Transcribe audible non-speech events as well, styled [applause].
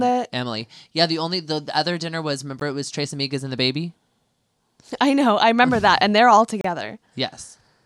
the Emily? Yeah, the only the, the other dinner was remember it was Tres Amigas and the baby. [laughs] I know, I remember that, and they're all together. Yes.